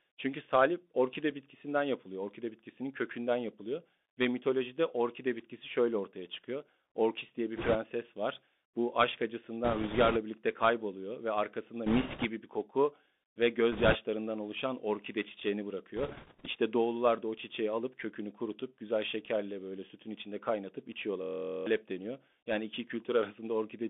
Çünkü Salep orkide bitkisinden yapılıyor. Orkide bitkisinin kökünden yapılıyor. Ve mitolojide orkide bitkisi şöyle ortaya çıkıyor. Orkis diye bir prenses var. Bu aşk acısından rüzgarla birlikte kayboluyor ve arkasında mis gibi bir koku ve gözyaşlarından oluşan orkide çiçeğini bırakıyor. İşte doğulular da o çiçeği alıp kökünü kurutup güzel şekerle böyle sütün içinde kaynatıp içiyorlar. salep deniyor. Yani iki kültür arasında orkide